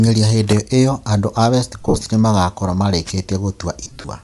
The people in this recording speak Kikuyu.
Gũkinyĩria hĩndĩ ĩyo, andũ a West Coast nĩ magaakorũo marĩkĩtie gũtua itua.